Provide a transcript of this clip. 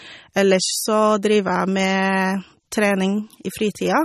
Ellers så driver jeg med trening i fritida.